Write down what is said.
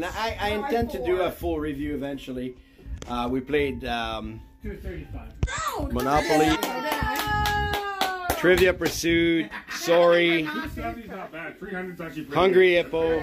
I, I intend to do a full review eventually. Uh, we played um, Monopoly. Trivia Pursuit, Sorry, Hungry Hippo,